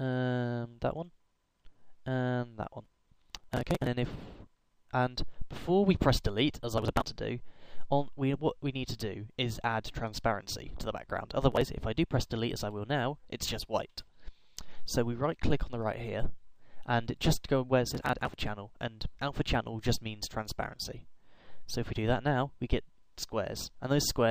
Um, that one. And that one. Okay, and then if and before we press delete, as I was about to do, on we what we need to do is add transparency to the background. Otherwise, if I do press delete as I will now, it's just white. So we right click on the right here, and just go where it says add alpha channel, and alpha channel just means transparency. So if we do that now, we get squares, and those